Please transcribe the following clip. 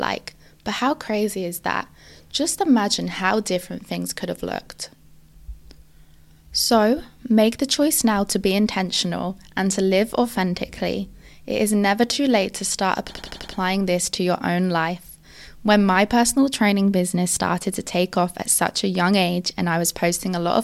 like? But how crazy is that? Just imagine how different things could have looked. So, make the choice now to be intentional and to live authentically it is never too late to start applying this to your own life. When my personal training business started to take off at such a young age and I was posting a lot of